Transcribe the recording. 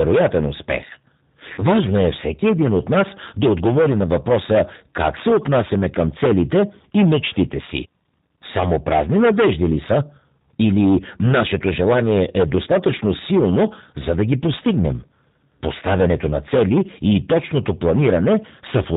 невероятен успех. Важно е всеки един от нас да отговори на въпроса как се отнасяме към целите и мечтите си. Само празни надежди ли са? Или нашето желание е достатъчно силно, за да ги постигнем? Поставянето на цели и точното планиране са в